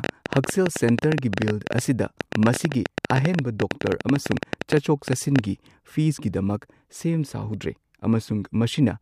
ꯍꯛꯁꯦꯜ ꯁꯦꯟꯇꯔꯒꯤ ꯕꯤꯜ ꯑꯁꯤꯗ ꯃꯁꯤꯒꯤ ꯑꯍꯦꯟꯕ ꯗꯣꯛꯇꯔ ꯑꯃꯁꯨꯡ ꯆꯠꯊꯣꯛ ꯆꯠꯁꯤꯟꯒꯤ ꯐꯤꯁꯀꯤꯗꯃꯛ ꯁꯦꯝ ꯁꯥꯍꯧꯗ꯭ꯔꯦ, ꯑꯃꯁꯨꯡ ꯃꯁꯤꯅ